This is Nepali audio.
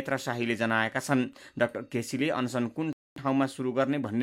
नेत्र शाहीले जनाएका छन् डाक्टर केसीले अनसन कुन ठाउँमा सुरु गर्ने भन्ने